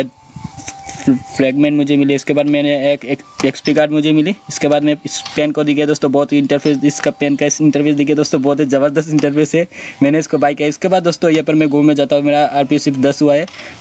fragment मुझे मिली इसके बाद मैंने एक एक्सपी कार्ड मुझे मिली इसके बाद मैं इस पेन को दिखे दोस्तों बहुत ही इंटरफेस इसका पेन का इंटरफेस दिखे दोस्तों बहुत ही ज़बरदस्त इंटरफेस है मैंने इसको बाई किया इसके बाद दोस्तों यहाँ पर मैं गो में जाता हूँ मेरा आर पी सिर्फ दस हुआ है